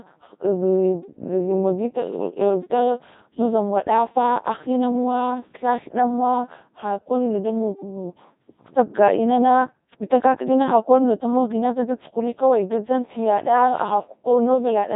magita vita zuzamow ɗafa aghinamowa hiddamo wa hakonunda damogiwo lubga inana vita kakdina hakonunda tamogina tatsuhuri kawai dadzantiyada ko novellate